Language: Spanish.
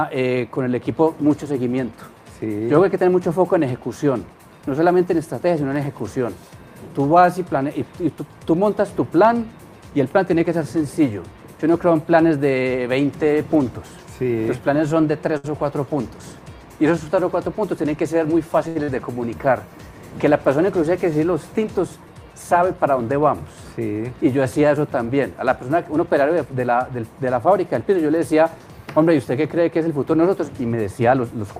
eh, con el equipo mucho seguimiento. Yo creo que hay que tener mucho foco en ejecución, no solamente en estrategia, sino en ejecución. Tú vas y, y tú, montas tu plan y el plan tiene que ser sencillo. Yo no creo en planes de 20 puntos. Los planes son de 3 o 4 puntos. Y esos 3 o 4 puntos tienen que ser muy fáciles de comunicar. Que la persona inclusive que decir los tintos sabe para dónde vamos. Y yo hacía eso también. A la persona, un operario de, la, fábrica del pino yo le decía, hombre, ¿y usted qué cree que es el futuro de nosotros? Y me decía los,